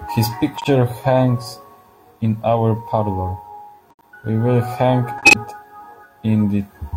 His picture hangs in our parlor, we will hang it in the